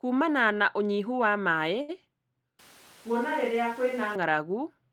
kuumana na ũnyihu wa maĩ. Kuona rĩrĩa kwĩna ngaragu